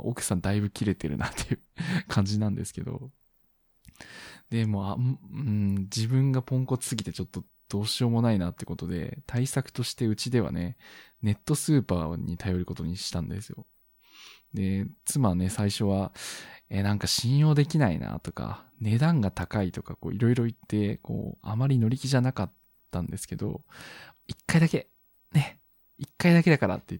奥さんだいぶ切れてるなっていう感じなんですけど。で、もう、うん、自分がポンコツすぎてちょっとどうしようもないなってことで、対策としてうちではね、ネットスーパーに頼ることにしたんですよ。で、妻はね、最初は、え、なんか信用できないなとか、値段が高いとか、こういろいろ言って、こう、あまり乗り気じゃなかったんですけど、一回だけ、一回だけだからって言っ